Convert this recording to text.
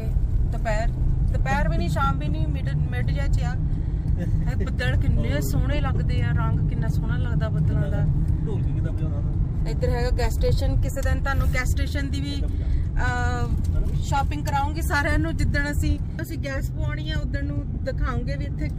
ਦੁਪਹਿਰ ਦੁਪਹਿਰ ਵੀ ਨਹੀਂ ਸ਼ਾਮ ਵੀ ਨਹੀਂ ਮਿਡ ਮਿਡ ਜਾਂ ਚਿਆ ਆ ਇਹ ਬੱਦਲ ਕਿੰਨੇ ਸੋਹਣੇ ਲੱਗਦੇ ਆ ਰੰਗ ਕਿੰਨਾ ਸੋਹਣਾ ਲੱਗਦਾ ਬੱਦਲਾਂ ਦਾ ਢੋਲਕੀ ਕਿਦਾਂ ਵਜਾਉਂਦਾ ਇੱਧਰ ਹੈਗਾ ਗੈਸ ਸਟੇਸ਼ਨ ਕਿਸੇ ਦਿਨ ਤੁਹਾਨੂੰ ਗੈਸ ਸਟੇਸ਼ਨ ਦੀ ਵੀ ਸ਼ਾਪਿੰਗ ਕਰਾਉਂਗੀ ਸਾਰਿਆਂ ਨੂੰ ਜਿੱਦਣ ਅਸੀਂ ਅਸੀਂ ਗੈਸ ਪਵਾਉਣੀ ਆ ਉਦੋਂ ਨੂੰ ਦਿਖਾਉਂਗੇ ਵੀ ਇੱਥੇ